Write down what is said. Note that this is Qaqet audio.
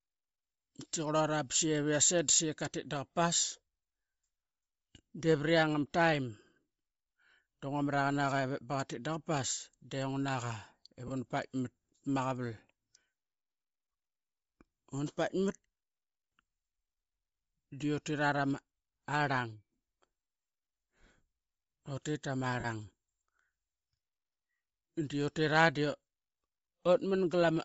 Saiqi qurora saiqi vi yas ee daqatit daqa pas denguana i vuna paitmat pama qaval. Una paitmat diutit aa ramarang utit tamarang diutra diutman